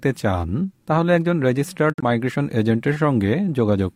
পেতে চান তাহলে একজন রেজিস্টার্ড মাইগ্রেশন এজেন্টের সঙ্গে যোগাযোগ